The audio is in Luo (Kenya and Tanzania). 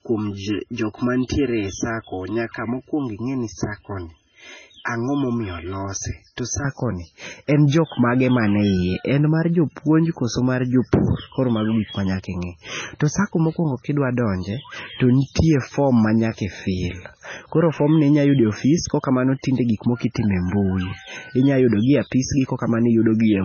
kuom jok manitiere e SACCO, nyako mokwongo ing'eni SACCO ni ,ang'o momiyo olose, to SACCO ni ,en jok mage mane iye, en mar jopuonj koso mar jopur. Koro mago gik manyaka ing'i. To SACCO mokwongo kidwa donje ,to nitie form manyaka i fill. Koro form ni inya yudo e ofis, kokamano tinde gik moko itimo e mbui. Inyayudogi e apisgi kokamano iyudogi e